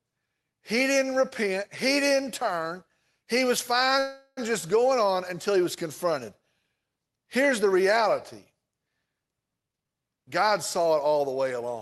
He didn't repent, he didn't turn, he was fine just going on until he was confronted. Here's the reality God saw it all the way along.